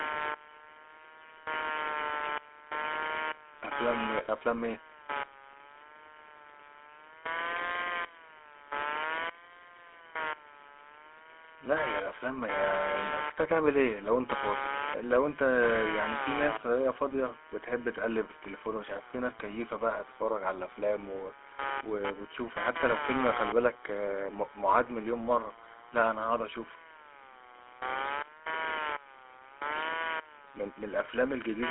افلام افلام مين لا هي الافلام ما هي يعني اصل انت هتعمل ايه لو انت فاضي لو انت يعني في ناس هي فاضيه وتحب تقلب في التليفون مش عارف في ناس كيفه بقى تتفرج على الافلام و... و... وتشوف حتى لو فيلم خلي بالك آه، م- معاد مليون مره لا انا هقعد اشوفه من... من الافلام الجديده